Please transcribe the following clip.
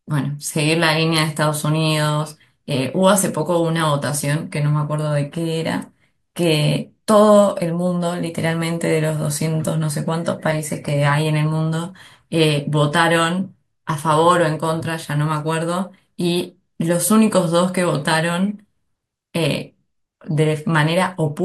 bueno, seguir la línea de Estados Unidos. Eh, hubo hace poco una votación, que no me acuerdo de qué era, que todo el mundo, literalmente de los 200 no sé cuántos países que hay en el mundo, eh, votaron a favor o en contra, ya no me acuerdo, y los únicos dos que votaron eh, de manera